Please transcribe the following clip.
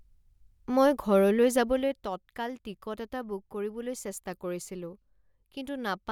মই ঘৰলৈ যাবলৈ টটকাল টিকট এটা বুক কৰিবলৈ চেষ্টা কৰিছিলো কিন্তু